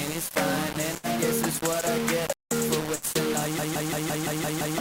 and it's fine. And I what I get for wasting all your young